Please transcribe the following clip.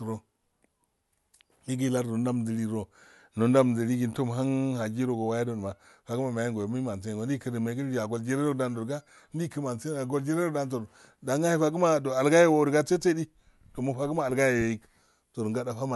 mugi lardoro ndandi lodo nondamdiliro toh muhanhajjirogowadoma fagma maytengoyo mainmansin engoyo ndikimaden agoljirerogo da ndikdi mansin agol jireroda mofagma ndo al gayt oilogesosodi mufagma algayeyoyik ma